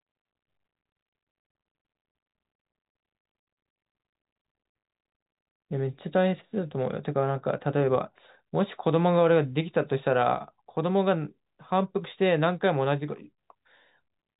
いや、めっちゃ大切だと思うよ。てか、なんか、例えば、もし子供が俺ができたとしたら、子供が反復して何回も同じ